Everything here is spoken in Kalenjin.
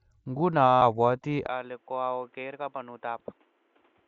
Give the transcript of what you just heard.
Nguno abwoti ale kaoker kamanut ab